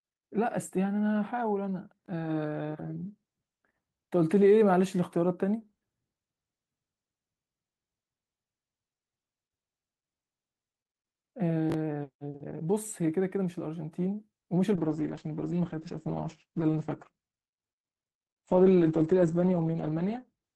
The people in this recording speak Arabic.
لا است يعني انا هحاول انا آه، انت قلت لي ايه معلش الاختيارات تاني آه، بص هي كده كده مش الارجنتين ومش البرازيل عشان البرازيل ما خدتش 2010 ده اللي انا فاكره فاضل انت قلت لي اسبانيا ومين المانيا